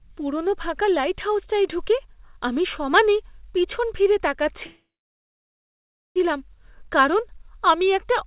পুরনো ফাঁকা লাইটহাউজটায় ঢুকে আমি সমানে পিছন ফিরে তাকাচ্ছিলাম কারণ আমি একটা